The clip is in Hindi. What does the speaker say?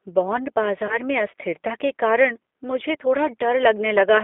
बांड बाजार में अस्थिरता के कारण मुझे थोड़ा डर लगने लगा